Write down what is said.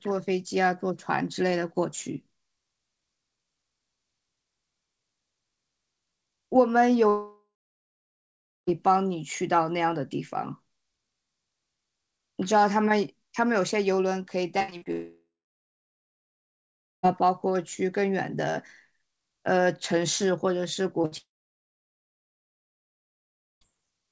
坐飞机啊、坐船之类的过去，我们有以帮你去到那样的地方。你知道他们他们有些游轮可以带你，比啊，包括去更远的呃城市或者是国